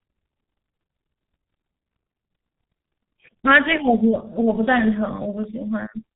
啊，这个我不我不赞成，我不喜欢。